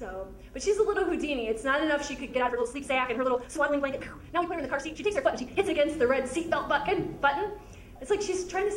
So, but she's a little Houdini. It's not enough she could get out of her little sleep sack and her little swaddling blanket. Now we put her in the car seat. She takes her foot and she hits it against the red seatbelt button. Button. It's like she's trying to